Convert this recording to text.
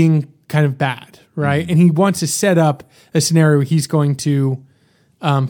being kind of bad right mm-hmm. and he wants to set up a scenario where he's going to um,